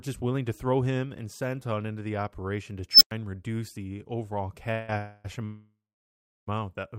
just willing to throw him and Santon into the operation to try and reduce the overall cash amount that